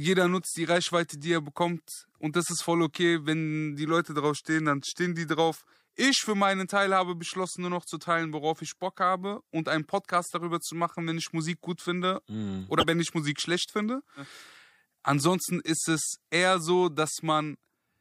jeder nutzt die Reichweite, die er bekommt. Und das ist voll okay. Wenn die Leute drauf stehen, dann stehen die drauf. Ich für meinen Teil habe beschlossen, nur noch zu teilen, worauf ich Bock habe und einen Podcast darüber zu machen, wenn ich Musik gut finde mhm. oder wenn ich Musik schlecht finde. Ansonsten ist es eher so, dass man,